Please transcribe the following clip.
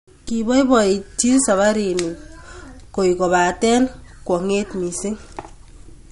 Koipoipoiti saparini koy kopate kwang'et missing'